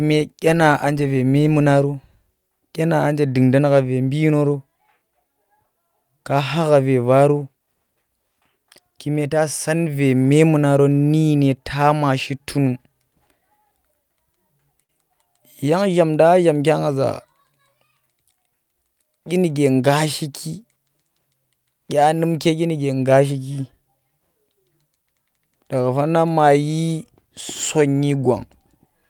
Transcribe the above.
kume dyenang anje ve memuna dyienang anje ve binoro ka khagha ve varo kume ta san ve memuna ro nu dyine tama tunu yang zhamnda aa zhamnga za dyinuke ngga shiki dya num ke dyi nuke ngga shiki daga fan nan nang ma yir sonyi gwang.